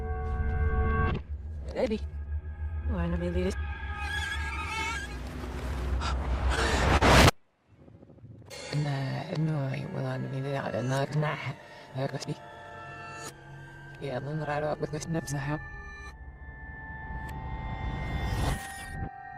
Baby. Why don't we lead us? Yeah, I'm right up with this nips I help.